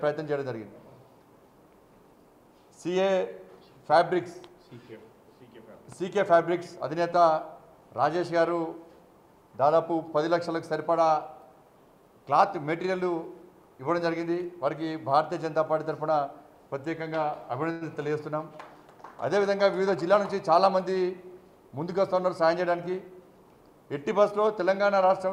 ప్రయత్నం చేయడం జరిగింది సిఏ ఫ్యాబ్రిక్స్ సీకే ఫ్యాబ్రిక్స్ అధినేత రాజేష్ గారు దాదాపు పది లక్షలకు సరిపడా క్లాత్ మెటీరియల్ ఇవ్వడం జరిగింది వారికి భారతీయ జనతా పార్టీ తరఫున ప్రత్యేకంగా అభినందన తెలియజేస్తున్నాం అదేవిధంగా వివిధ జిల్లాల నుంచి చాలామంది ముందుకు వస్తున్నారు సాయం చేయడానికి ఎట్టి బస్సులో తెలంగాణ రాష్ట్రంలో